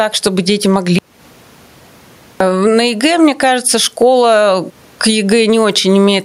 так, чтобы дети могли э, на ЕГЭ, мне кажется, школа к ЕГЭ не очень имеет